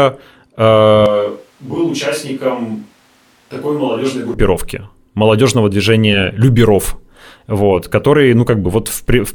э, был участником такой молодежной группировки, молодежного движения Люберов – вот, который, ну, как бы, вот, в, в